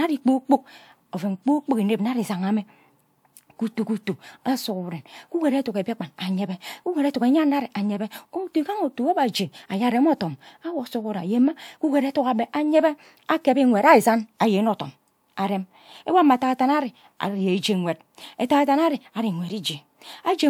ari kpor kpork oven kpor kpork inem nne ari ishiga mme ke utu ke utu awo sughuren kugoro eduk mbiakpan anyebe kugoro eduk eyane ari anyebe otu igaha otu oba aje aja arem odom awo sughuren ayen mma kugoro eduk abe anyebe akibi nkwed enyo isan ayen odom ureb yen adodan ari ire ijeni nkwed ije aje